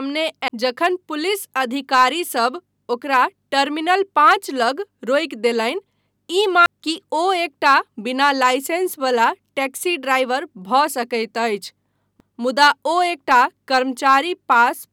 सामने जखन पुलिस अधिकारीसब ओकरा टर्मिनल पाँच लग रोकि देलनि, ई कि ओ एकटा बिना लाइसेंस वला टैक्सी ड्राइवर भऽ सकैत अछि, मुदा ओ एकटा कर्मचारी पास